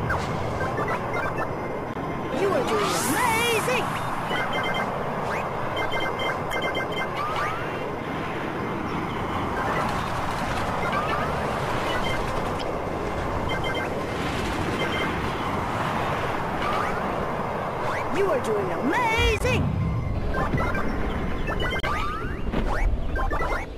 You are doing amazing!